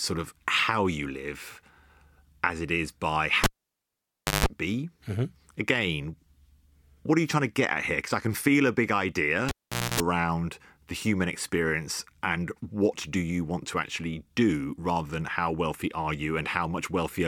sort of how you live as it is by how might be. Mm-hmm. Again, what are you trying to get at here? Because I can feel a big idea around the human experience and what do you want to actually do rather than how wealthy are you and how much wealthier